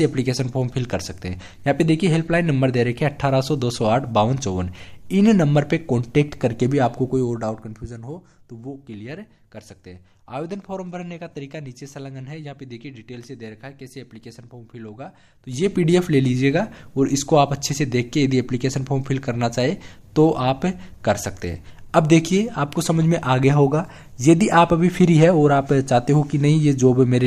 application form fill कर सकते हैं यहाँ पे देखिए हेल्पलाइन नंबर दे रखे अट्ठारह सौ दो सौ आठ बावन चौवन इन नंबर पे कॉन्टेक्ट करके भी आपको कोई और डाउट कन्फ्यूजन हो तो वो क्लियर कर सकते हैं आवेदन फॉर्म भरने का तरीका नीचे संलग्न है यहाँ पे देखिए डिटेल से दे रखा है कैसे एप्लीकेशन फॉर्म फिल होगा तो ये पीडीएफ ले लीजिएगा और इसको आप अच्छे से देख के यदि एप्लीकेशन फॉर्म फिल करना चाहे तो आप कर सकते हैं अब देखिए आपको समझ में आ गया होगा यदि आप अभी फ्री है और आप चाहते हो कि नहीं ये जॉब मेरे